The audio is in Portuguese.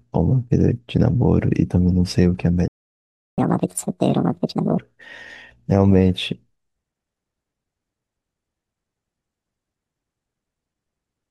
ou uma vida de namoro, e também não sei o que é melhor, uma vida de solteiro ou uma vida de namoro. Realmente,